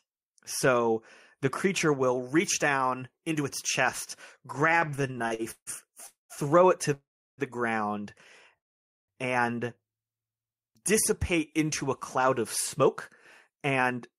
So the creature will reach down into its chest, grab the knife, throw it to the ground, and dissipate into a cloud of smoke and